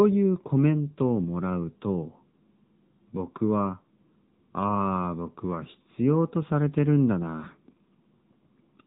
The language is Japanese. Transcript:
ういうコメントをもらうと、僕は、ああ、僕は必要とされてるんだな。